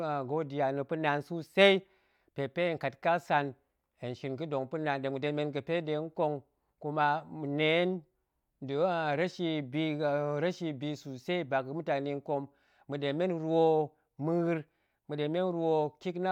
godiya na̱ pa̱ naan susei, npe pe hen kat kasan, hen shim ga̱ɗong pa̱ naan, ɗemga̱ de men ga̱pe nɗe nkong, kuma neen nda̱ reshi bi susei ba ga̱ mutan nƙong, ma̱ɗem men ruwo ma̱a̱r ma̱ɗem men ruwo